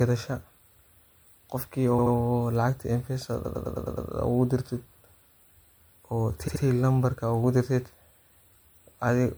kalagadhasha, qofki lacagta mpesa ogu dirtit, oo till nambarka ogu dirtit. adhi